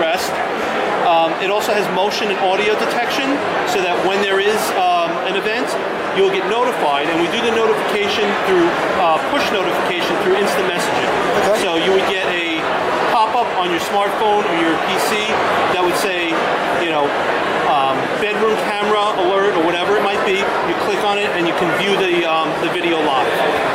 it also has motion and audio detection so that when there is um, an event, you'll get notified. And we do the notification through uh, push notification through instant messaging. Okay. So you would get a pop-up on your smartphone or your PC that would say, you know, um, bedroom camera alert or whatever it might be. You click on it and you can view the, um, the video live.